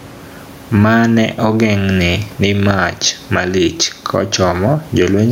Ma ne ogegni ni mach malich kochomo jolweny